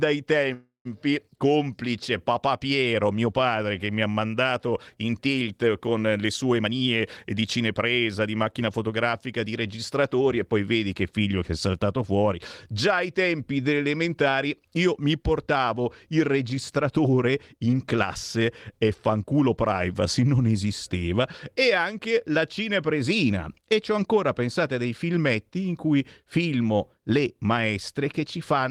dai tempi, complice papà Piero, mio padre, che mi ha mandato in tilt con le sue manie di cinepresa, di macchina fotografica, di registratori e poi vedi che figlio che è saltato fuori. Già ai tempi delle elementari io mi portavo il registratore in classe e fanculo privacy non esisteva e anche la cinepresina e c'ho ancora ancora pensate a dei filmetti in cui filmo le maestre che ci fanno